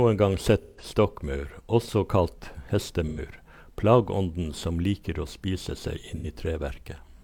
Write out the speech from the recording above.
noen gang sett stokkmaur, også kalt hestemaur, plageånden som liker å spise seg i treverket?